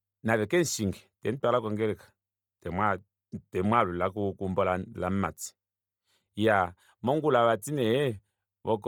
navekemushinge temutwala kongeleka temwaalula keumbo lomumati iyaa mongula vati nee